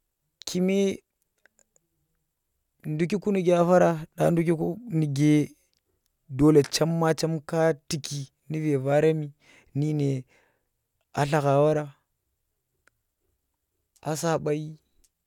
ki me ndukiku nuke a fara dya ndukiku nuke chema chem ka tukk nu Ve Varemi nudyine a lakha wara a sa byai